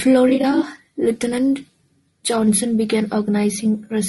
"Florida" Lieutenant Johnson began organizing